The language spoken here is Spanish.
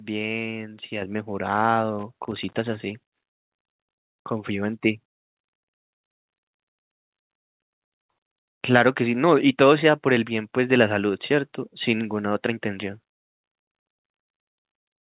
bien, si has mejorado, cositas así. Confío en ti. Claro que sí, no, y todo sea por el bien pues de la salud, ¿cierto? Sin ninguna otra intención.